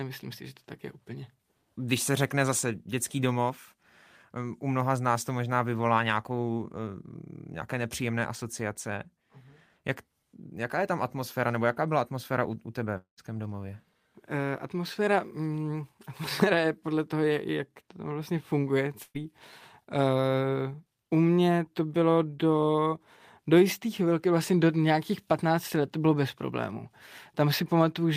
nemyslím si, že to tak je úplně. Když se řekne zase dětský domov, um, u mnoha z nás to možná vyvolá nějakou, um, nějaké nepříjemné asociace. Mhm. Jak, jaká je tam atmosféra, nebo jaká byla atmosféra u, u tebe dětském domově? Eh, atmosféra, mm, atmosféra je podle toho, je, jak to tam vlastně funguje celý. Eh, u mě to bylo do, do jistých chvilky, vlastně do nějakých 15 let to bylo bez problémů. Tam si pamatuju, že